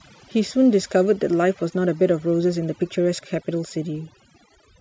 he soon discovered that life was not a bed of roses in the picturesque capital city